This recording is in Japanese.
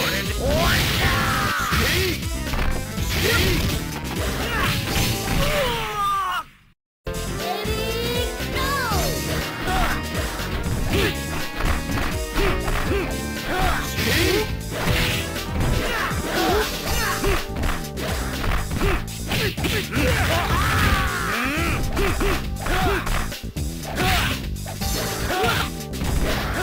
Hey!